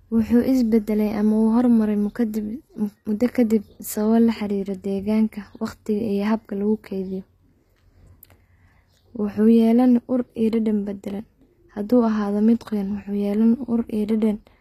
Wuxu isbadalay ama hormaray mudo kadib sawaba laxarira deganka, waqtiga iyo habka lugukeydiyo. Wuxu yelani uur ama dadan badalan hadu ahado mid qoyan wuxu yelani uur iyo dadan